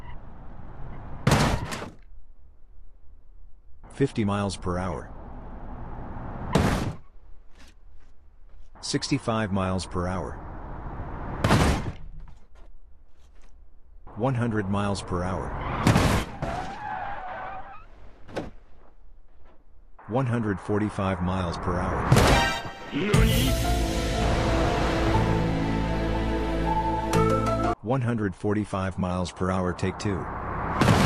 50 miles per hour 65 miles per hour 100 miles per hour 145 miles per hour 145 miles per hour take 2.